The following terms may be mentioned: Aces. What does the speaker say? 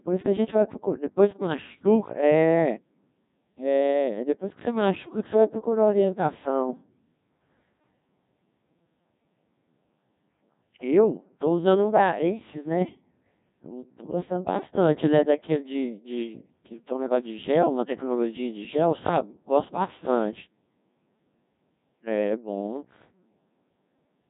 depois que a gente vai procurar, depois que machuca, é, é, é depois que você machuca que você vai procurar orientação. Eu tô usando um da Aces, né? Eu tô gostando bastante. Ele é daquele de, de que ele tem um negócio de gel, uma tecnologia de gel, sabe? Gosto bastante. É bom.